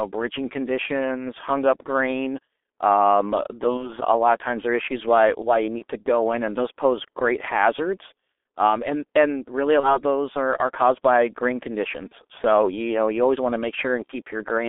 know bridging conditions hung up grain um, those a lot of times are issues why why you need to go in, and those pose great hazards. Um, and and really a those are, are caused by grain conditions. So you know you always want to make sure and keep your grain